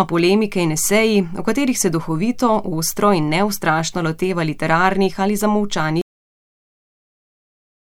polemike in eseji, v katerih se duhovito, ostro in neustrašno loteva literarnih ali zamolčanih